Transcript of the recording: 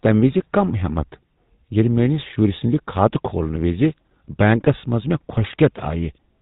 تمہ وز كم حیمت ییٚلہ مِیٲنِس شُرۍ سٕنٛد خاتہٕ کھولنہِ وِزِ بنکس منٛز مےٚ كھوشكیتھ آیہِ